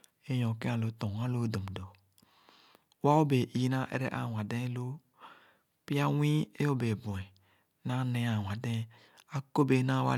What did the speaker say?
é nyor ké alo tɔɔn aloo dum do, wa obee ii naa ẽrẽ ó awãdẽẽn loo, pya nwii é õ bee bu-en naa neh ã awãdẽẽn, akõbẽẽ nãã wa